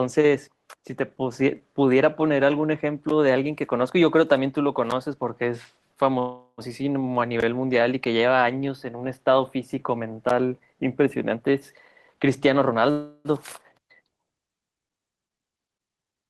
Entonces, si te pusie- pudiera poner algún ejemplo de alguien que conozco, yo creo también tú lo conoces porque es famosísimo a nivel mundial y que lleva años en un estado físico, mental impresionante, es Cristiano Ronaldo.